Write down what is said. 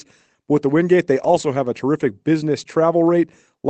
with the Wingate, they also have a terrific business travel rate,